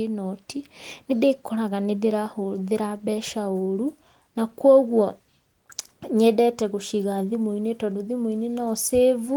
noti, nĩ ndĩkoraga nĩ ndĩrahũthĩra mbeca ũru, na kogwo nyendete gũciiga thimu-inĩ tondũ thimũ-inĩ no ũ cĩvu,